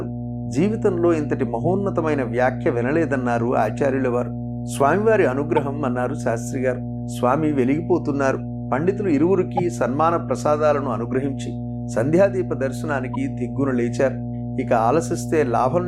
జీవితంలో ఇంతటి మహోన్నతమైన వ్యాఖ్య వినలేదన్నారు ఆచార్యులవారు స్వామివారి అనుగ్రహం అన్నారు శాస్త్రి గారు స్వామి వెలిగిపోతున్నారు పండితులు ఇరువురికి సన్మాన ప్రసాదాలను అనుగ్రహించి సంధ్యాదీప దర్శనానికి దిగ్గున లేచారు ఇక ఆలసిస్తే లాభం